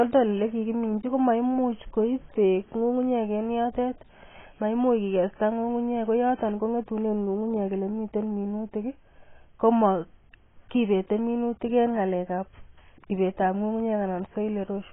toldol olekigiminji komaimuch koip beek ngungunyek en yotet. Maimuch kigesta ngungunyek ko yoton ko ngetunen ngungunyek ole miten minutik ii koma kipete minutik en ngalekab ipetab ngungunyek ana soil erosion.